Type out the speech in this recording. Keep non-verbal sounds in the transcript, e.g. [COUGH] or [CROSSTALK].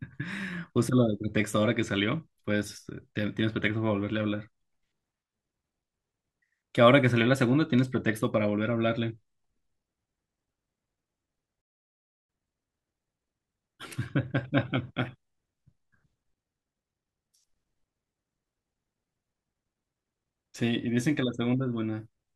Usa la de [LAUGHS] pretexto ahora que salió, pues te- tienes pretexto para volverle a hablar. Que ahora que salió la segunda, tienes pretexto para volver a hablarle. [LAUGHS] Sí, y dicen que la segunda es buena.